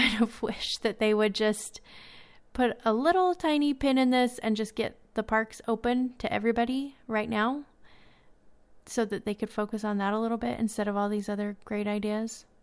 kind of wish that they would just put a little tiny pin in this and just get the parks open to everybody right now so that they could focus on that a little bit instead of all these other great ideas.